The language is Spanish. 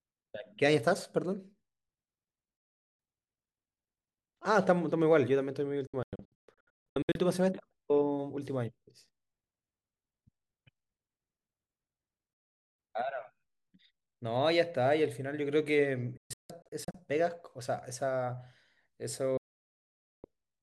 ¿qué año estás, perdón? Ah, estamos, estamos igual, yo también estoy en mi último año. No en mi último semestre, o último año. pues. Claro. No, ya está, y al final yo creo que esa- esas pegas, o sea, esa, eso,